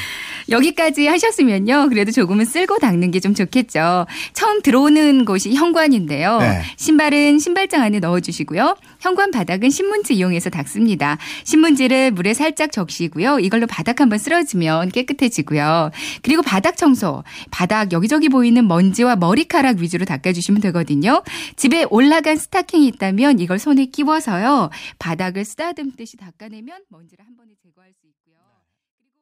여기까지 하셨으면요. 그래도 조금은 쓸고 닦는 게 좀 좋겠죠. 처음 들어오는 곳이 현관인데요. 네. 신발은 신발장 안에 넣어주시고요. 현관 바닥은 신문지 이용해서 닦습니다. 신문지를 물에 살짝 적시고요. 이걸로 바닥 한번 쓸어주면 깨끗해지고요. 그리고 바닥 청소. 바닥 여기저기 보이는 먼지와 머리카락 위주로 닦아주시면 되거든요. 집에 올라간 스타킹이 있다면 이걸 손에 끼워서요. 바닥을 쓰다듬듯이 닦아내면 먼지를 한 번에 제거할 수 있고요. 네. 그리고